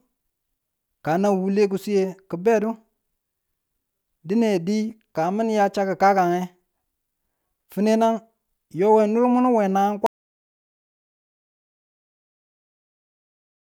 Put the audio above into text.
ka dan wule kisweye ki bedu dine di ka min ng ya chkukakange finenang yuwe nurmuna we nangang